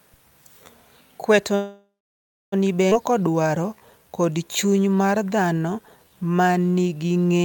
Kweto ni bende dwoko dwaro kod chuny mar dhano ma nigi